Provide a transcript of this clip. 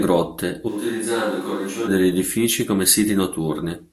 grotte, utilizzando i cornicioni degli edifici come siti notturni.